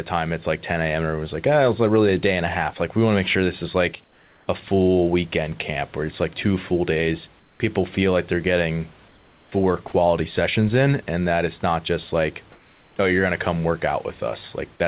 time it's like 10 a.m. and everyone's like, oh, ah, it's like really a day and a half. Like we want to make sure this is like a full weekend camp where it's like two full days. People feel like they're getting four quality sessions in and that it's not just like oh you're going to come work out with us like